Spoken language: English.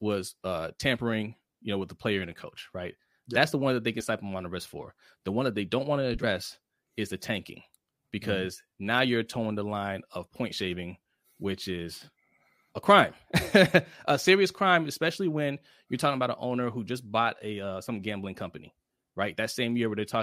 was uh, tampering, you know, with the player and the coach, right? Yeah. That's the one that they can slap him on the wrist for. The one that they don't want to address is the tanking mm-hmm. because mm-hmm. now you're toeing the line of point shaving, which is a crime, a serious crime, especially when you're talking about an owner who just bought a uh, some gambling company, right? That same year where they're talking